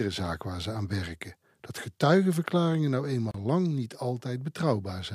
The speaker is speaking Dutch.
zaak waar ze aan werken. Dat getuigenverklaringen nou eenmaal lang niet altijd betrouwbaar